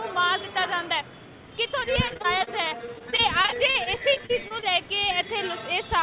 ਨੂੰ ਮਾਰ ਦਿੱਤਾ ਜਾਂਦਾ ਹੈ ਕਿੱਥੋਂ ਦੀ ਇਹ ਜਾਇਜ਼ ਹੈ ਤੇ ਅੱਜ ਇਸੇ ਚੀਜ਼ ਨੂੰ ਲੈ ਕੇ ਇੱਥੇ ਇਹ